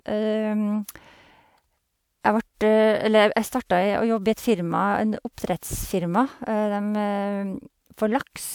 jeg vart eller ev Jeg starta i å jobbe i et firma, en oppdrettsfirma dem for laks.